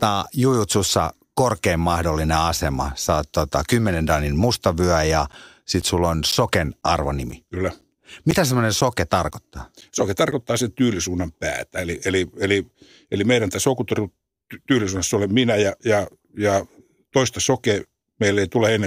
jujutsussa korkein mahdollinen asema. Sä oot tota, kymmenen danin mustavyö ja sit sulla on soken arvonimi. Kyllä. Mitä semmoinen soke tarkoittaa? Soke tarkoittaa sen tyylisuunnan päätä. Eli, eli, eli, eli meidän tässä tyylisuunnassa olen minä ja, ja, ja toista soke meille ei tule ennen